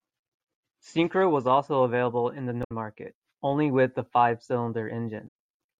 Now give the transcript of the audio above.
Syncro was also available in the North market, only with the five-cylinder engine.